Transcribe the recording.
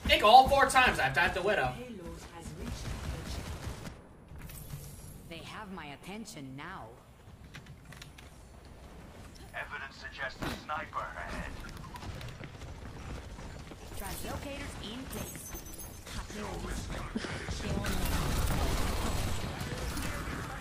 Take all four times I've tapped the Widow. my attention now. Evidence suggests a sniper ahead. Translocators in place. No risk